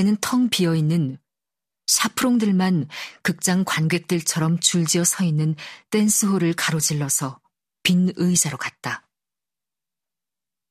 텅 비어 있는 샤프롱들만 극장 관객들처럼 줄지어 서 있는 댄스홀을 가로질러서 빈 의자로 갔다.